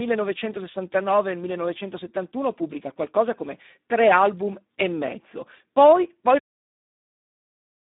1969 1979 e il 1971 pubblica qualcosa come tre album e mezzo. Poi, poi